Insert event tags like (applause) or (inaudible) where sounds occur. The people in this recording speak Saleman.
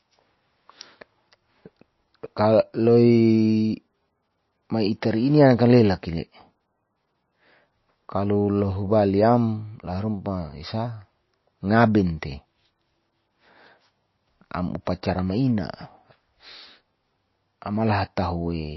(noise) loi mai itare inian lelaki'le, kalo loho bali'am laharumpa esa ngaben te am upacara ma'ina (noise) amala hata huwa